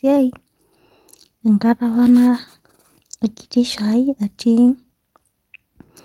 siai enkata apa nara enkiti shai